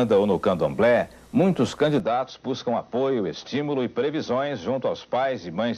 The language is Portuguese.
ou no Candomblé, muitos candidatos buscam apoio, estímulo e previsões junto aos pais e mães